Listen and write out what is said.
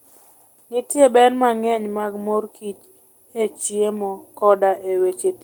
Nitie ber mang'eny mag mor kich e chiemo koda e weche